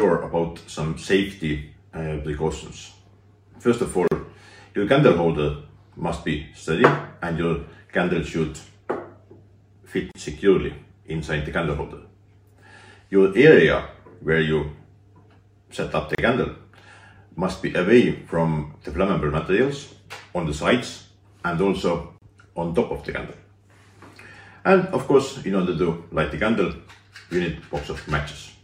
sure about some safety uh, precautions. First of all, your candle holder must be steady and your candle should fit securely inside the candle holder. Your area where you set up the candle must be away from the flammable materials on the sides and also on top of the candle. And of course, in order to light the candle, you need a box of matches.